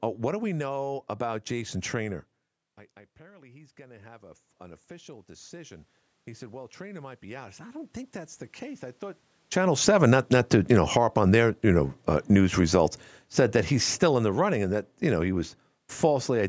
uh, what do we know about Jason Trainer? I, I, apparently he's going to have a, an official decision. He said, well, Trainer might be out. I, said, I don't think that's the case. I thought Channel 7, not, not to, you know, harp on their, you know, uh, news results – said that he's still in the running and that, you know, he was falsely